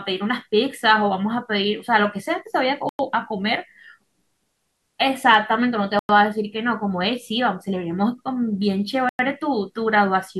pedir unas pizzas o vamos a pedir, o sea, lo que sea que se vaya a co- a comer Exactamente, no te va a decir que no, como es, sí, vamos, celebremos con bien chévere tu, tu graduación